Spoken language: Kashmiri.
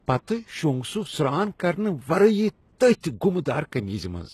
پتہٕ شوٚنگ سُہ سران کرنہٕ ورٲے تٔتھۍ گُمہ دار قمیضہ منز۔